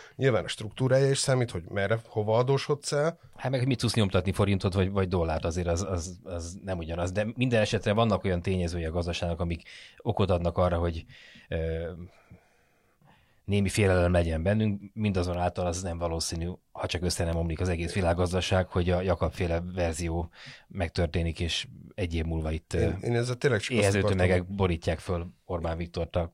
Nyilván a struktúrája is számít, hogy merre, hova adósodsz el. Hát meg, hogy mit tudsz nyomtatni forintot vagy, vagy dollárt, azért az, az, az, nem ugyanaz. De minden esetre vannak olyan tényezői a gazdaságnak, amik okot adnak arra, hogy ö, némi félelem legyen bennünk, mindazonáltal az nem valószínű, ha csak össze nem omlik az egész világgazdaság, hogy a Jakab-féle verzió megtörténik, és egy év múlva itt én, én a tényleg csak eh, éhező tömegek borítják föl Orbán Viktort a